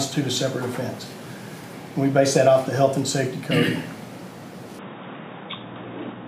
constitute a separate offense. And we base that off the health and safety code.